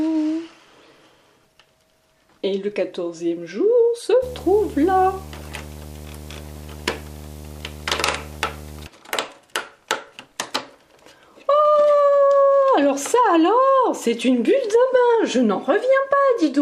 Et le 14e jour se trouve là. Oh, alors ça alors, c'est une bulle de bain, je n'en reviens pas, dis